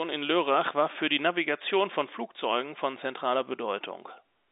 in Lörrach war für die Navigation von Flugzeugen von zentraler Bedeutung.